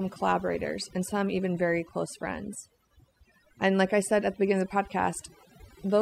collaborators and some even very close friends. And like I said at the beginning of the podcast, those